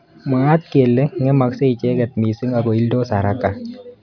Mwaat kele ngemaksei icheket missing akoildos haraka.